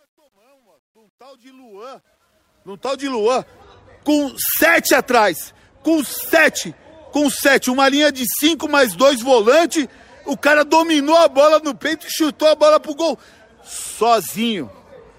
nós tomamos, mano, de um tal de Luan, de um tal de Luan, com sete atrás, com sete, com sete, uma linha de cinco mais dois volante, o cara dominou a bola no peito e chutou a bola pro gol sozinho,